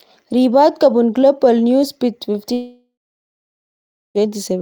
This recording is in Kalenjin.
Ripot kopun Global Newsbeat 1500 31/07/2017